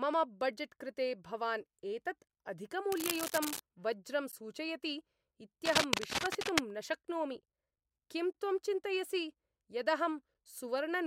मम बजेट् कृते भवान् एतत् अधिकमूल्ययुतं वज्रं सूचयति इत्यहं विश्वसितुं न शक्नोमि। किं त्वं चिन्तयसि यदहं सुवर्णनिर्मितः